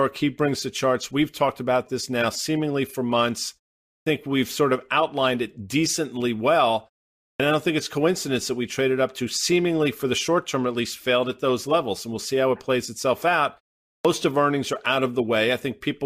he brings the charts. We've talked about this now seemingly for months. think we've sort of outlined it decently well. And I don't think it's coincidence that we traded up to seemingly for the short term, at least failed at those levels. And we'll see how it plays itself out. Most of earnings are out of the way. I think people